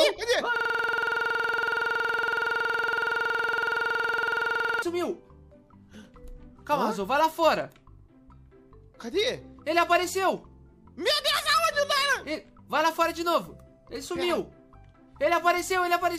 Cadê? Cadê? Ai, sumiu! Calma, Azul, vai lá fora! Cadê? Ele apareceu! Meu Deus, aonde, mano? Ele... Vai lá fora de novo! Ele sumiu! Ele apareceu, ele